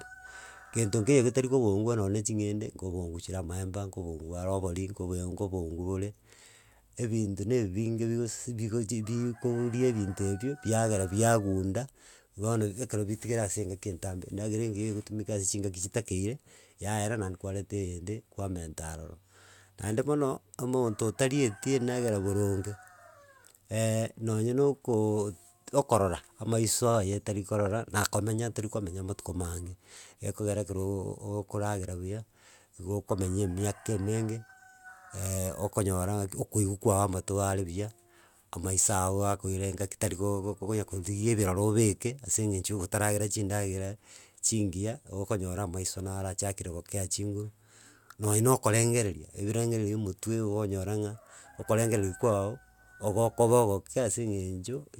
Gento keiyo getari gokobongwa nonye na eching'ende kobongwa chire amaemba, kobongware obori, nkobee nkobongwa bore, ebinto na ebinge bikosisi bikochi bikoria ebinto ebio, biagera biagunda, bono ekero bitigire ase engaki entambe, endagera engiya egotumika ase chingaki chitakeire, yaera naenda kwareta eyende kwamenta aroro. Naende bono, omonto otarieti endagera boronge, nonye na okooo okorora amaiso aye tari korora na komenya tori komenya matuko maange. Ekogera ekero ooo okoragera buya, igo okomenya emiaka emenge okonyora ng'aki, okoigwa kwago amato are buya amaiso ago gakoira engaki tari gogokonyaa korigia ebirore obeke ase eng'encho otaragera chindagera chingiya, igo okonyora amaiso naro achakire gokea chinguru, nonye na okorengereria ebirengereri bia omotwe oknyora ng'a okorengereri kwago ogokoba oboke ase eng'encho